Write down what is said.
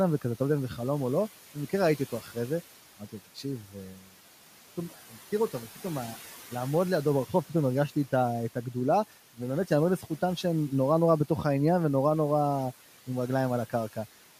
וכזה, אתה לא יודע אם זה חלום או לא. במקרה ראיתי אותו אחרי זה, אמרתי לו, תקשיב, זה... פתאום, אני מכיר אותו, אבל פתאום ה... לעמוד לידו ברחוב, פתאום הרגשתי את, ה... את הגדולה, ובאמת, שיאמר לזכותם שהם נורא נורא בתוך העניין, ונורא נורא עם רגליים על הקרקע.